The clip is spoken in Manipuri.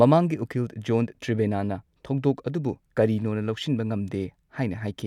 ꯃꯃꯥꯡꯒꯤ ꯎꯀꯤꯜ ꯖꯣꯟ ꯇ꯭ꯔꯦꯚꯦꯅꯥꯅ ꯊꯧꯗꯣꯛ ꯑꯗꯨꯕꯨ ꯀꯔꯤꯅꯣꯅ ꯂꯧꯁꯤꯟꯕ ꯉꯝꯗꯦ ꯍꯥꯏꯅ ꯍꯥꯢꯈꯤ꯫